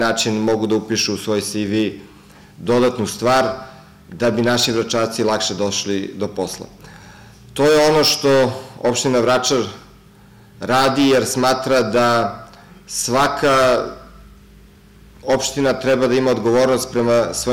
način mogu da upišu u svoj CV dodatnu stvar da bi naši vračaci lakše došli do posla. To je ono što opština Vračar radi jer smatra da svaka opština treba da ima odgovornost prema svojim